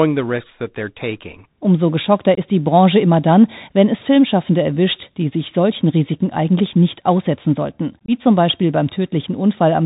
Umso geschockter ist die Branche immer dann, wenn es Filmschaffende erwischt, die sich solchen Risiken eigentlich nicht aussetzen sollten. Wie zum Beispiel beim tödlichen Unfall am